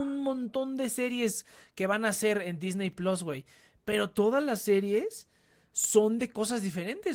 un montón de series que van a ser en Disney Plus, güey. Pero todas las series son de cosas diferentes,